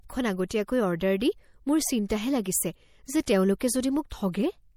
কিতাপখন আগতীয়াকৈ অৰ্ডাৰ দি মোৰ চিন্তাহে লাগিছে যে তেওঁলোকে যদি মোক ঠগে?